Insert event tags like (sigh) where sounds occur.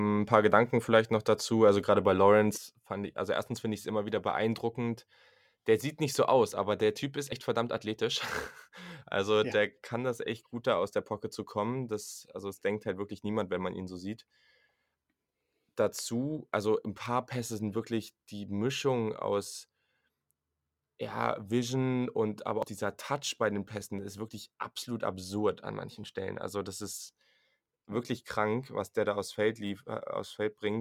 Ein paar Gedanken vielleicht noch dazu. Also gerade bei Lawrence fand ich, also erstens finde ich es immer wieder beeindruckend. Der sieht nicht so aus, aber der Typ ist echt verdammt athletisch. (laughs) also ja. der kann das echt gut da aus der Pocke zu kommen. Das, also es denkt halt wirklich niemand, wenn man ihn so sieht. Dazu, also ein paar Pässe sind wirklich die Mischung aus ja, Vision und aber dieser Touch bei den Pässen ist wirklich absolut absurd an manchen Stellen. Also das ist, wirklich krank, was der da aufs Feld, lief, äh, Feld bringt.